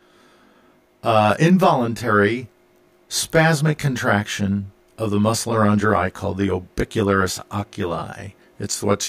uh, involuntary, spasmic contraction of the muscle around your eye called the orbicularis oculi. It's what's